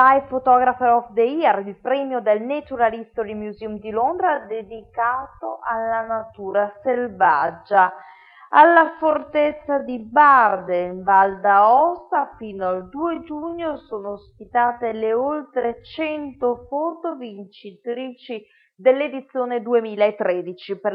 Photographer of the Year, il premio del Natural History Museum di Londra dedicato alla natura selvaggia. Alla fortezza di Barde, in Val d'Aosta, fino al 2 giugno sono ospitate le oltre 100 foto vincitrici dell'edizione 2013. Per